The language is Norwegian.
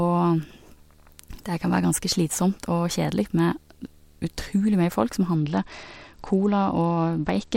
Og det kan være ganske slitsomt og kjedelig med utrolig mye folk som handler Cola og bacon